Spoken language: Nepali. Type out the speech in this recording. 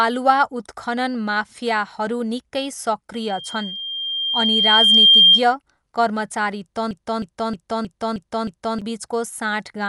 बालुवा उत्खनन माफियाहरू निकै सक्रिय छन् अनि राजनीतिज्ञ, कर्मचारीतन्त्र बिचको साँठगाँठले